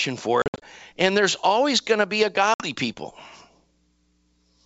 for us, and there's always going to be a godly people.